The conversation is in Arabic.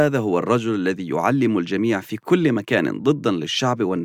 هو الرجل الذي يعلم الجميع في كل مكان ضدا للشعب